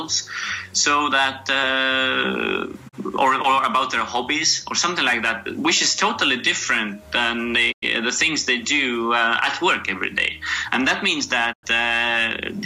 so that or, or about their hobbies or something like that, which is totally different than the, the things they do uh, at work every day. And that means that uh,